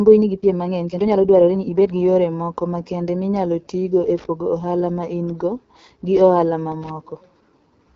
mbui nigi piem mang'eny, kendo nyalo dwarore ni ibed gi yore moko makende minyalo tigo e pogo ohala ma in - go gi ohala mamoko.